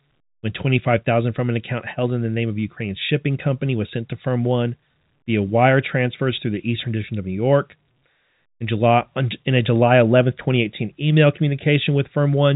when 25,000 from an account held in the name of Ukraine's shipping company was sent to firm 1 via wire transfers through the Eastern District of New York. In July in a July 11, 2018 email communication with firm 1,